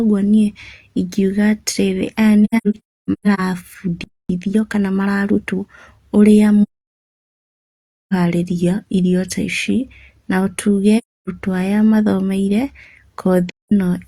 Kũoguo niĩ ingiuga atĩrĩ, aya nĩ arutwo marabundithio kana mararutwo ũrĩa kũharĩria irio ta ici na tuge arutwo aya mathomeire kothi ĩno